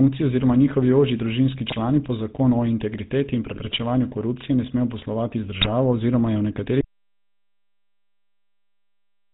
funkcij oziroma njihovi ožji družinski člani po zakonu o integriteti in preprečevanju korupcije ne smejo poslovati z državo, oziroma je v nekaterih